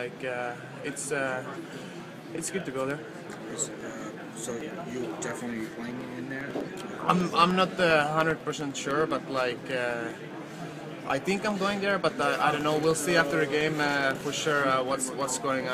like uh, it's uh, it's good to go there. Uh, so you definitely playing in there? I'm I'm not hundred percent sure, but like. Uh, I think I'm going there, but uh, I don't know. We'll see after the game uh, for sure uh, what's what's going